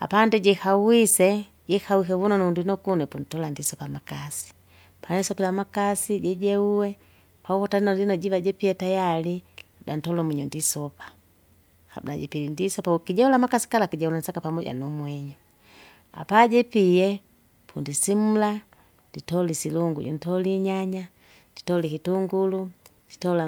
Apandiji kauwise, jikawike vunonu ndinokwa une pontola ndisipe amakasi, paya nsopile amakasi, jijeuwe, paukuta lina lina jira jipye tayari dantola umwinyo ndisopa, kabla jipili, ndisopa wukijola amakasi kala kijola unsaka pamoja numwinyo, apajipie, pundisimla, nditola isilungu juntola inyanya, nditola ikitunguru, nditola